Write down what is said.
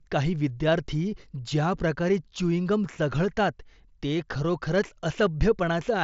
काही विद्यार्थी ज्या प्रकारे च्युइंग गम चघळतात ते खरोखरच असभ्यपणाचं